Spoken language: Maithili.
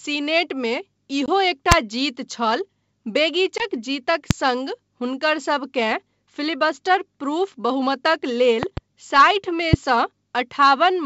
सीनेटमे इहो एकटा जीत छल, बेगिचक जीतक सङ्ग हुनकर सबकेँ फिलिबस्टर प्रूफ बहुमतक लेल साठि मेसँ अठाबन